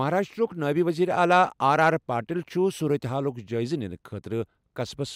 مہاراشٹرٛاہُک نٲیِب ؤزیٖرِ اعلیٰ آر آر پاٹِل چُھ صوٗرت حالُک جٲیزٕ نِنہِ خٲطرٕ قصبس